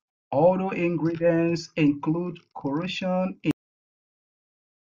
Other ingredients include corrosion